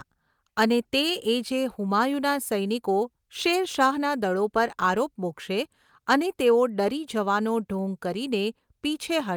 અને તે એ જે હુમાયુના સૈનિકો શેર શાહના દળો પર આરોપ મૂકશે અને તેઓ ડરી જવાનો ઢોંગ કરીને પીછેહઠ